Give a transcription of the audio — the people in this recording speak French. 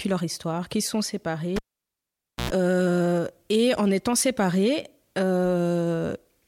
leur histoire, qui sont séparés. Euh, et en étant séparés, euh,